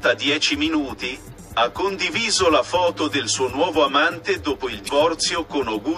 10 minuti, ha condiviso la foto del suo nuovo amante dopo il divorzio con Ogu